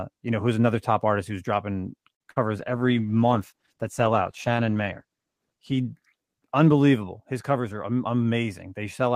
you know, who's another top artist who's dropping covers every month that sell out? Shannon Maer. He, unbelievable. His covers are amazing. They sell